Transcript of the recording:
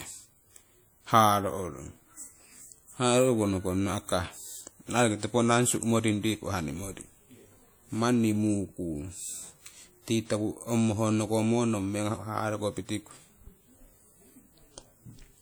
haaro'rong, haaro'ku nokong nong akai ai roki toponing suih'moring riku hani moring mani muu'kung tii toku honnoko moo nong meng haroko pitikui